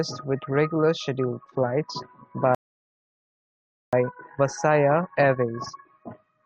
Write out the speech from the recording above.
with regular scheduled flights by Wasaya Airways.